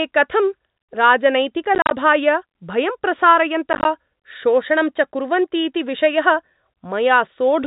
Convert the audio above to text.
कथं राजनैतिकलाभाय भयं प्रसारयन्तः, शोषणं च कुर्वन्तीति विषयः मया सोढुं